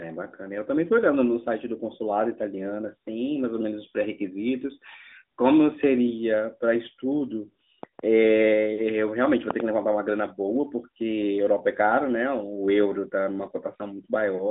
É bacana. Eu também estou olhando no site do consulado italiano, assim, mais ou menos os pré-requisitos, como seria para estudo. É, eu realmente vou ter que levantar uma grana boa, porque Europa é caro, né? O euro está numa cotação muito maior,